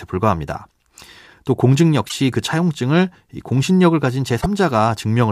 불과합니다. 또 공증 역시 그 차용증을 공신력을 가진 제3자가 증명을